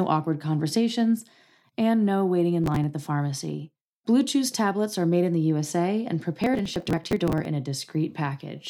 no awkward conversations, and no waiting in line at the pharmacy. Blue Chew's tablets are made in the USA and prepared and shipped direct to your door in a discreet package.